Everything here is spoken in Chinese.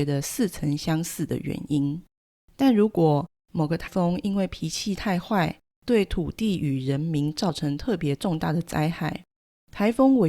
得似曾相似的原因。但如果某个台风因为脾气太坏，对土地与人民造成特别重大的灾害，台风委